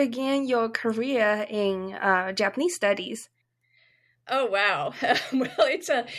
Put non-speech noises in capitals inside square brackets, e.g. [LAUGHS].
begin your career in uh, Japanese studies? Oh wow! [LAUGHS] well, it's a